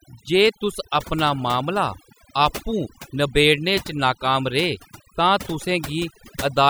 जे तुस अपना मामला आपूं नबेड़ने च नाकाम रेह्, तां तुसें गी